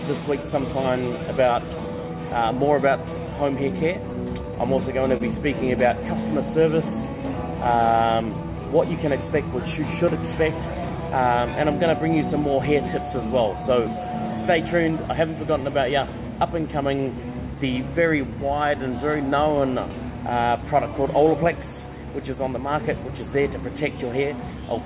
this week sometime about uh, more about home hair care. I'm also going to be speaking about customer service, um, what you can expect, what you should expect, um, and I'm going to bring you some more hair tips as well. So stay tuned. I haven't forgotten about you. Up and coming, the very wide and very known uh, product called Olaplex which is on the market, which is there to protect your hair. I'll